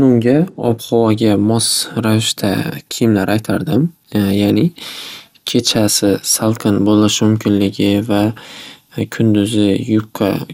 unga ob-havoga mos ravishda kiyimlar aytardim. Ya'ni kechasi salqin bo'lishi mumkinligi va kunduzi yupqa